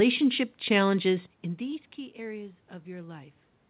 relationship challenges in these key areas of your life